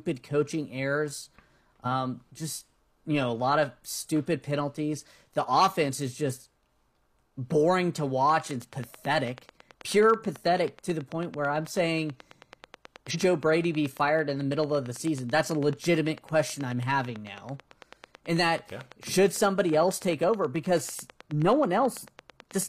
coaching errors. Um, just you know, a lot of stupid penalties. The offense is just boring to watch. It's pathetic, pure pathetic to the point where I'm saying, Joe Brady be fired in the middle of the season? That's a legitimate question I'm having now. And that yeah. should somebody else take over because no one else. This